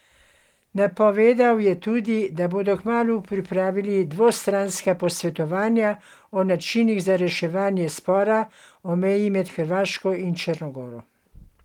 Napovedal je tudi, da bodo kmalu pripravili dvostranska posvetovanja o načinih za reševanje spora o meji med Hrvaško in Črno goro.